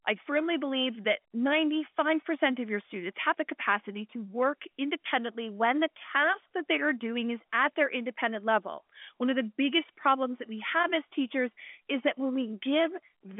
I firmly believe that 95% of your students have the capacity to work independently when the task that they are doing is at their independent level. One of the biggest problems that we have as teachers is that when we give